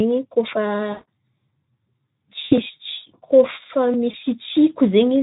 koa fà tsisy kôa fa misy tsiko zen̈y